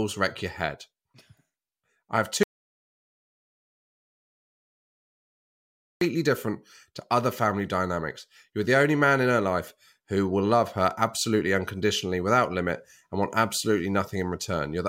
wreck your head. I have two completely different to other family dynamics. You're the only man in her life who will love her absolutely unconditionally without limit and want absolutely nothing in return. You're